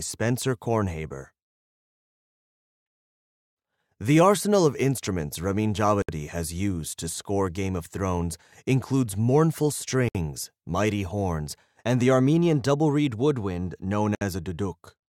Spencer Kornhaber. The arsenal of instruments Ramin Djawadi has used to score Game of Thrones includes mournful strings, mighty horns, and the Armenian double reed woodwind known as a duduk.